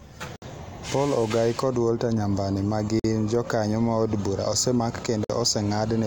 Poul Ogai kod Walter Sambwe, ma gin jokanyo mag Od Bura, osemak kendo oseng'adne